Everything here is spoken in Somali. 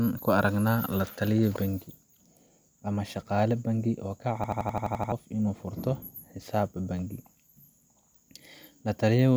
ku aragnaa waa la taliye bangi ama shaqaale bangi oo ka qof inuu furto xisaab bangi. La taliyaha